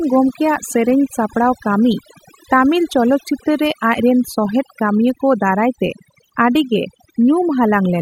ᱜᱚᱢᱠᱮᱭᱟᱜ ᱥᱮᱨᱮᱧ ᱥᱟᱯᱲᱟᱣ ᱠᱟᱹᱢᱤ ᱛᱟᱢᱤᱞ ᱪᱚᱞᱚᱛᱼᱪᱤᱛᱟᱹᱨ ᱨᱮ ᱟᱡ ᱨᱮᱱ ᱥᱚᱦᱮᱫ ᱠᱟᱹᱢᱤᱭᱟᱹ ᱠᱚ ᱫᱟᱨᱟᱭ ᱛᱮ ᱟᱹᱰᱤ ᱜᱮ ᱧᱩᱢᱦᱟᱞᱟᱝ